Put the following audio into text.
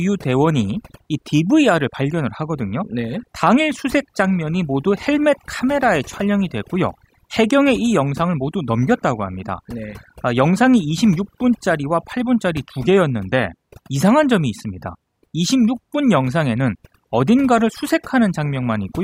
대원이 이 DVR을 발견을 하거든요. 네. 당일 수색 장면이 모두 헬멧 카메라에 촬영이 됐고요. 해경에 이 영상을 모두 넘겼다고 합니다. 네. 아, 영상이 26분짜리와 8분짜리 두 개였는데 이상한 점이 있습니다. 26분 영상에는 어딘가를 수색하는 장면만 있고요.